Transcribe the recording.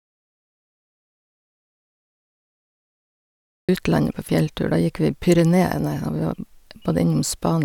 utlandet på fjelltur, da gikk vi i Pyreneene, og vi var både innom Spania